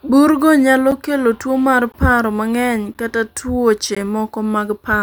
bur go nyalo kelo tuo mar paro mang'eny kata tuoche moko mag